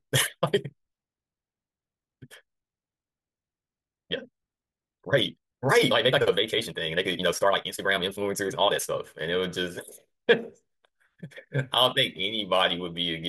Like, Yeah, great. Right. Like make like a vacation thing and they could, you know, start like Instagram influencers and all that stuff. And it would just I don't think anybody would be